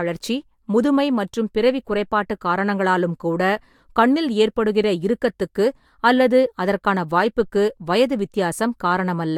அழற்சி, முதுமை மற்றும் பிறவிக் குறைபாட்டுக் காரணங்களாலும் கூட கண்ணில் ஏற்படுகிற இறுக்கத்துக்கு அல்லது அதற்கான வாய்ப்புக்கு வயது வித்தியாசம் காரணம் அல்ல.